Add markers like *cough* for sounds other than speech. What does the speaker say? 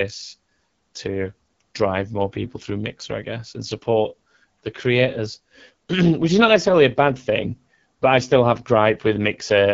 to drive more people through Mixer, I guess, and support the creators, *clears throat* which is not necessarily a bad thing. But I still have gripe with Mixer